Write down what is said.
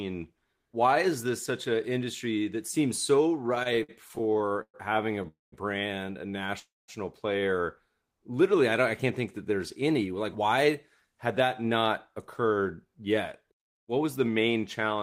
why is this such an industry that seems so ripe for having a brand, a national player? Literally, I don't I can't think that there's any. Like why had that not occurred yet? What was the main challenge